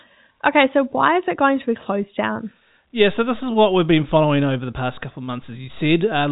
Okay, so why is it going to be closed down? Yeah, so this is what we've been following over the past couple of months, as you said. Uh,